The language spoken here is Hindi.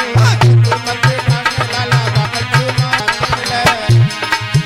ले